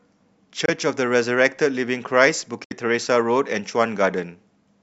Church of The Resurrected Living Christ Bukit Teresa Road and Chuan Garden